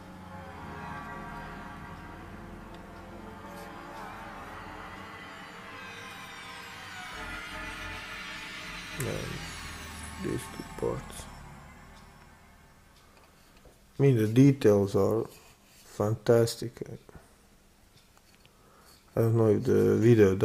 And these two parts. I mean the details are fantastic. I don't know if the video